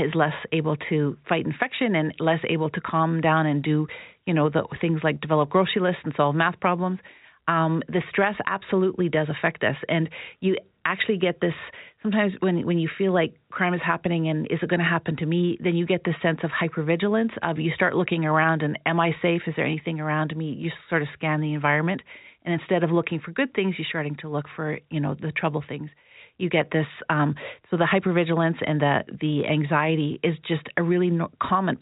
is less able to fight infection and less able to calm down and do, you know, the things like develop grocery lists and solve math problems. Um, the stress absolutely does affect us. And you actually get this sometimes when, when you feel like crime is happening and is it going to happen to me, then you get this sense of hypervigilance of you start looking around and am I safe? Is there anything around me? You sort of scan the environment. And instead of looking for good things, you're starting to look for, you know, the trouble things. You get this. Um, so the hypervigilance and the, the anxiety is just a really no- common